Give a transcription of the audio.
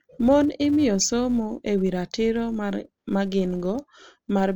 Mon imiyo somo e wi ratiro ma gin-go mar